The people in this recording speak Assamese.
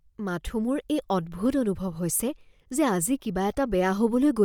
মাথোঁ মোৰ এই অদ্ভুত অনুভৱ হৈছে যে আজি কিবা এটা বেয়া হ'বলৈ